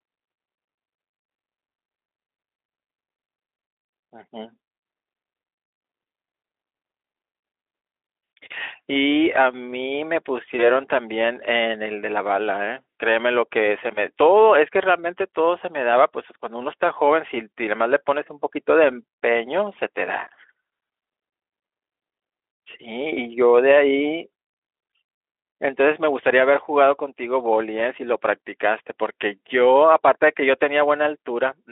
ujú. Y a mí me pusieron también en el de la bala, ¿eh? Créeme lo que se me... Todo, es que realmente todo se me daba, pues es cuando uno está joven, si te- además le pones un poquito de empeño, se te da. Sí, y yo de ahí, entonces me gustaría haber jugado contigo boli, ¿eh? Si lo practicaste, porque yo, aparte de que yo tenía buena altura,